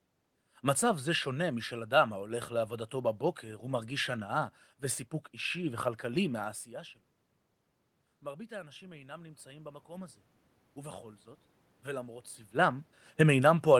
מצב זה שונה משל אדם ההולך לעבודתו בבוקר ומרגיש הנאה וסיפוק אישי וכלכלי מהעשייה שלו. מרבית האנשים אינם נמצאים במקום הזה, ובכל זאת, ולמרות סבלם, הם אינם